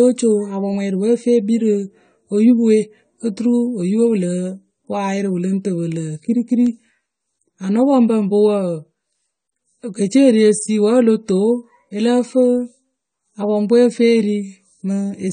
lóo co apɔŋwɛɛrɩpǝwe ǝ fǝ e kpii rǝ oyupǝwe oturu oyupǝwe pǝ lo poŋ ayɩrɩ pǝ lǝŋ tɨ pǝ lǝ kirikiri. Anɔpɔŋpǝ ŋpɨ wǝǝ, wǝ ke ce wǝ ri esi wǝ́ o lo toŋ o, ǝ lǝ́ǝ fǝ apɔŋpǝqwe ǝ fǝ e ri mɨ